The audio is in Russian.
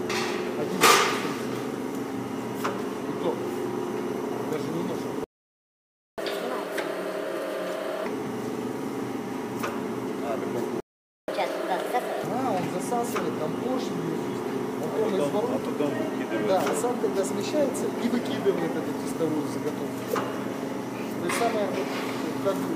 как он получается, да, засасывает. А, он засасывает, там а поршень мотор из а ворот. А потом выкидывает. Да, сам тогда смещается и выкидывает эту тестовую заготовку. То есть самое, как бы,